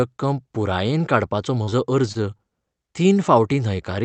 रक्कम पुरायेन काडपाचो म्हजो अर्ज तीन फावटीं न्हयकारील्ल्यान